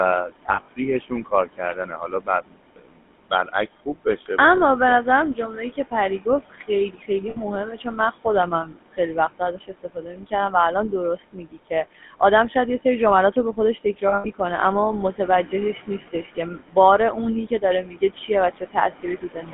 و تفریحشون کار کردنه حالا بر... خوب بشه اما به نظرم جمله‌ای که پری گفت خیلی خیلی مهمه چون من خودم هم خیلی وقتا ازش استفاده میکردم و الان درست میگی که آدم شاید یه سری جملات رو به خودش تکرار میکنه اما متوجهش نیستش که بار اونی که داره میگه چیه و چه تأثیری تو